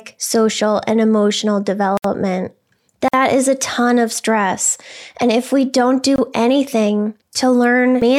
social, and emotional development. That is a ton of stress. And if we don't do anything to learn manage